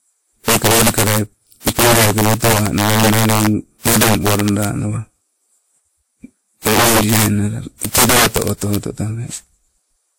Pekala ulikkala, pagauke wotuanala loida alewa, olembualodanawa. Onoliainala, tee tewato, oto oto tabeng.